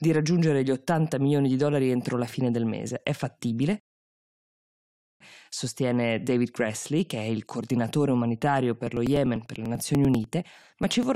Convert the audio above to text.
di raggiungere gli 80 milioni di dollari entro la fine del mese. È fattibile, sostiene David Grassley, che è il coordinatore umanitario per lo Yemen per le Nazioni Unite, ma ci